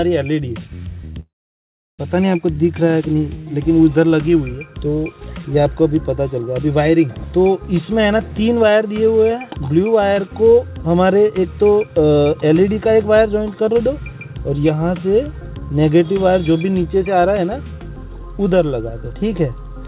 L है पता नहीं आपको दिख रहा है कि नहीं लेकिन उधर लगी हुई है तो ये आपको अभी पता चल गया अभी वायरिंग तो इसमें है ना तीन वायर दिए हुए हैं ब्लू वायर को हमारे एक तो एलईडी e का एक वायर ज्वाइंट कर दो और यहाँ से नेगेटिव वायर जो भी नीचे से आ रहा है ना उधर लगा दो ठीक है